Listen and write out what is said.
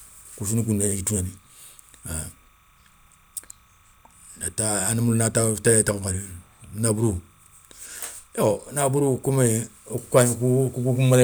gouné gna yitou gnani. éywa nabourou komi woukou kani kou wokounkou